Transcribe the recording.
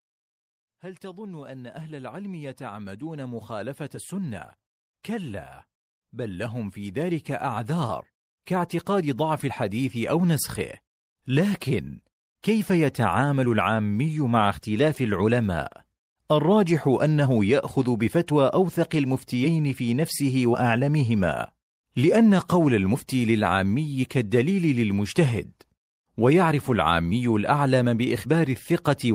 هل تظن ان اهل العلم يتعمدون مخالفه السنه كلا بل لهم في ذلك اعذار كاعتقاد ضعف الحديث او نسخه لكن كيف يتعامل العامي مع اختلاف العلماء الراجح انه ياخذ بفتوى اوثق المفتيين في نفسه واعلمهما لان قول المفتي للعامي كالدليل للمجتهد ويعرف العامي الاعلم باخبار الثقه